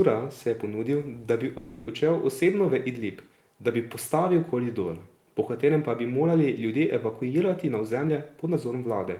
se je ponudil, da bi odšel osebno v Idlib, da bi vzpostavil koridor, po katerem pa bi morali ljudi evakuirati na ozemlje pod nadzorom vlade.